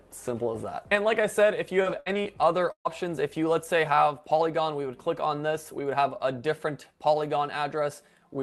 simple as that and like i said if you have any other options if you let's say have polygon we would click on this we would have a different polygon address we